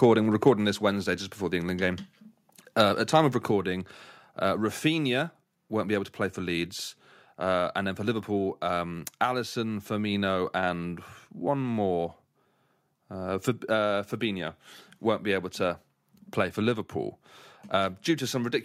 recording, we're recording this Wednesday just before the England game. Uh, at time of recording, uh, Rafinha won't be able to play for Leeds. Uh, and then for Liverpool, um, Alisson, Firmino, and one more, uh, Fab- uh, Fabinho, won't be able to play for Liverpool. Uh, due to some ridiculous